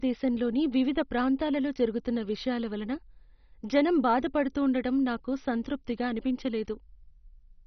భారతదేశంలోని వివిధ ప్రాంతాలలో జరుగుతున్న విషయాల వలన జనం బాధపడుతూండటం నాకు సంతృప్తిగా అనిపించలేదు.